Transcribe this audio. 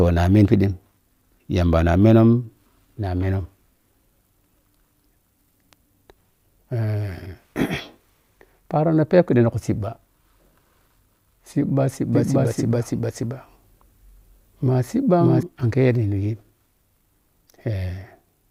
toh ne men phidi yamba no amennog namennag eh paarono phep kuɗunti ku siiɓa siiɓa siiɓa siiɓa siiɓa ma siiɓa angue yaddawenayi eh